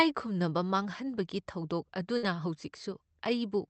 ꯏꯀꯥꯏꯈꯨꯝꯅꯕ ꯃꯥꯡꯍꯟꯕꯒꯤ ꯊꯧꯗꯣꯛ ꯑꯗꯨꯅ ꯍꯧꯖꯤꯛꯁꯨ ꯑꯩ ꯕꯨ